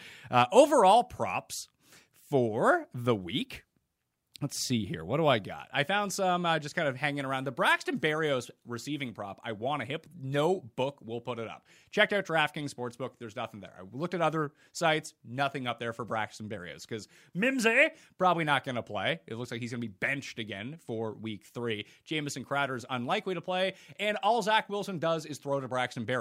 Uh, overall props for the week Let's see here. What do I got? I found some uh, just kind of hanging around. The Braxton Berrios receiving prop. I want a hip. No book will put it up. Checked out DraftKings Sportsbook. There's nothing there. I looked at other sites. Nothing up there for Braxton Berrios because Mimsy probably not going to play. It looks like he's going to be benched again for week three. Jamison Crowder is unlikely to play. And all Zach Wilson does is throw to Braxton